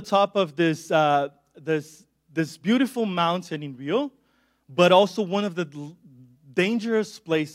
top of this, uh, this, this beautiful mountain in Rio, but also one of the dangerous